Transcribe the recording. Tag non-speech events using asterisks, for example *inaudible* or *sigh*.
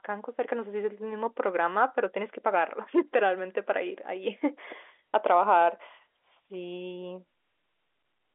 acá en Costa Rica no sé si es el mismo programa, pero tienes que pagarlo *laughs* literalmente para ir ahí *laughs* a trabajar. Sí.